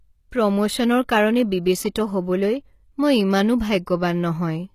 প্ৰমোশ্যনৰ কাৰণে বিবেচিত হ'বলৈ মই ইমানো ভাগ্যৱান নহয়।